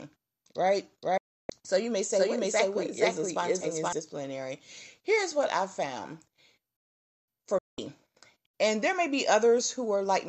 right? So you may say, what exactly is a spontaneous disciplinary? Here's what I found for me. And there may be others who are like